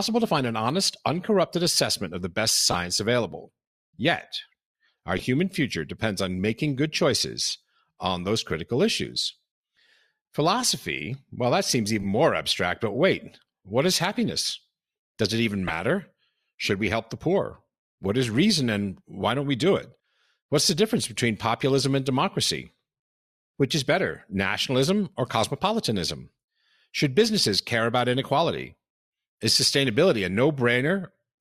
to find an honest, uncorrupted assessment of the best science available. Yet, our human future depends on making good choices on those critical issues. Philosophy, well, that seems even more abstract, but wait, what is happiness? Does it even matter? Should we help the poor? What is reason and why don't we do it? What's the difference between populism and democracy? Which is better, nationalism or cosmopolitanism? Should businesses care about inequality? Is sustainability a no brainer